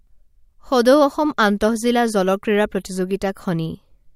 সদৌ অসম আন্তঃজিলা জলক্ৰীড়া প্ৰতিযোগিতাখনি